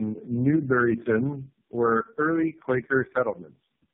Newberrytown were early Quaker settlements.